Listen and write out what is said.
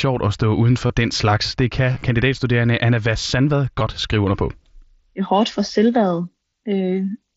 sjovt at stå uden for den slags. Det kan kandidatstuderende Anna Vass Sandvad godt skrive under på. Det er hårdt for selvværdet, øh,